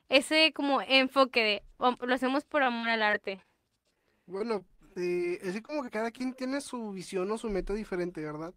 ese como enfoque de lo hacemos por amor al arte? Bueno, eh, es como que cada quien tiene su visión o su meta diferente, ¿verdad?